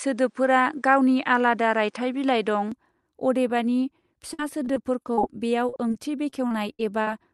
सोदोबफोरा गावनि आलादा रायथाइ बिलाइ दं, अदेबानि फिसा सोदोबफोरखौ बेयाव ओंथि बेखेवनाय एबा